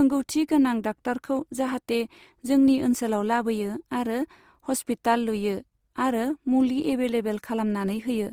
रोंगौथि गोनां डाक्टारखौ जाहाथे जोंनि ओनसोलाव लाबोयो आरो हस्पिताल लुयो आरो मुलि एभेलएबोल खालामनानै होयो।